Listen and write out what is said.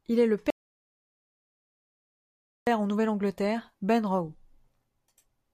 Il est le père populaire en Nouvelle-Angleterre, Ben Rowe.